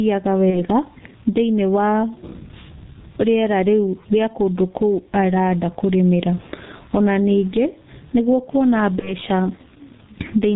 ũthiaga wega, thĩiniĩ wa rĩera rĩũ rĩa kũndũ kũu arenda kũrĩmĩra. Ona ningĩ, nĩguo kũona mbeca thĩiniĩ